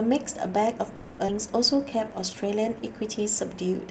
mixed a bag of earnings also kept Australian equities subdued